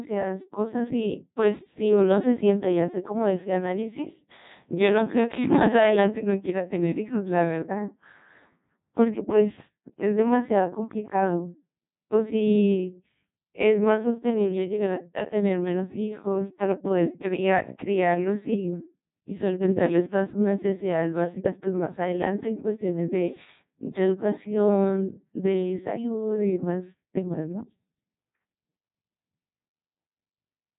demasiadas cosas y pues si uno se sienta y hace como ese análisis, yo no creo que más adelante uno quiera tener hijos, la verdad. porque pues es demasiado complicado. O si es más sostenible llegar a, a tener menos hijos para poder cría- criarlos y, y solventarles todas sus necesidades básicas, pues más adelante en cuestiones de, de educación, de salud y demás temas, ¿no?